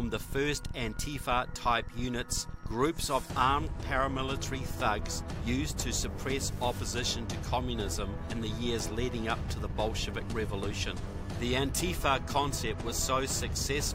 the first Antifa type units, groups of armed paramilitary thugs used to suppress opposition to communism in the years leading up to the Bolshevik Revolution. The Antifa concept was so successful